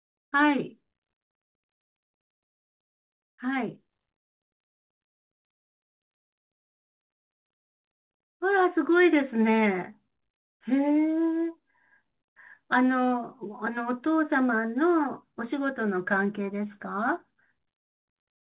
はい。はい。あら、すごいですね。へえ。あの、あの、お父様のお仕事の関係ですか